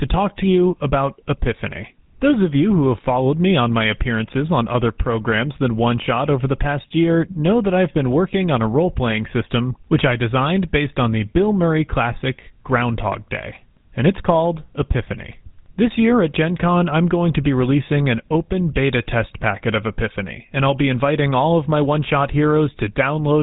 to talk to you about Epiphany. Those of you who have followed me on my appearances on other programs than One Shot over the past year know that I've been working on a role playing system which I designed based on the Bill Murray classic Groundhog Day, and it's called Epiphany. This year at Gen Con, I'm going to be releasing an open beta test packet of Epiphany, and I'll be inviting all of my one shot heroes to download